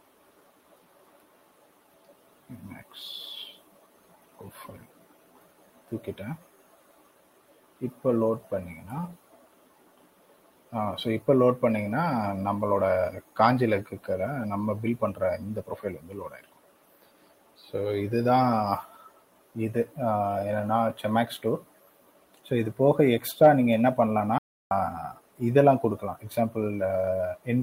maths தூக்கிட்டேன் இப்போ load பண்ணிங்கன்னா so இப்போ லோட் பண்ணிங்கன்னா நம்மளோட காஞ்சியில் இருக்கிற நம்ம பில் பண்ணுற இந்த ப்ரொஃபைல் வந்து லோட் ஆகிருக்கும் ஸோ இதுதான் இது என்னென்னா செமேக் ஸ்டோர் ஸோ இது போக எக்ஸ்ட்ரா நீங்கள் என்ன பண்ணலான்னா இதெல்லாம் கொடுக்கலாம் எக்ஸாம்பிள்